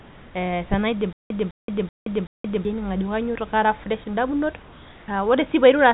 tenaidip kainyitoto aara fresh idamunot, ee ore sii